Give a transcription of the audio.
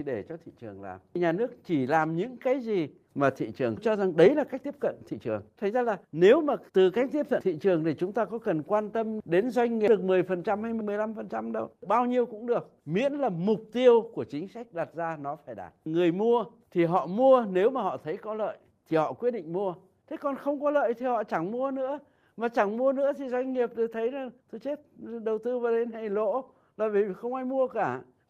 để cho thị trường làm nhà nước chỉ làm những cái gì mà thị trường cho rằng đấy là cách tiếp cận thị trường. Thành ra là nếu mà từ cách tiếp cận thị trường thì chúng ta có cần quan tâm đến doanh nghiệp được 10% hay 15% đâu. Bao nhiêu cũng được, miễn là mục tiêu của chính sách đặt ra nó phải đạt. Người mua thì họ mua nếu mà họ thấy có lợi thì họ quyết định mua. Thế còn không có lợi thì họ chẳng mua nữa. Mà chẳng mua nữa thì doanh nghiệp được thấy là tôi chết đầu tư vào đây này lỗ là vì không ai mua cả.